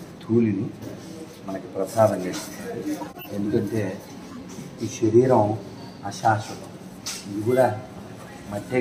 ధూళిని మనకి ప్రసాదంగా ఇస్తుంది ఎందుకంటే ఈ శరీరం అశాశ్వతం ఇది కూడా మధ్య